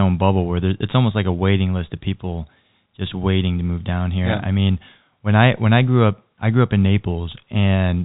own bubble where there, it's almost like a waiting list of people just waiting to move down here. Yeah. I mean, when I when I grew up, I grew up in Naples, and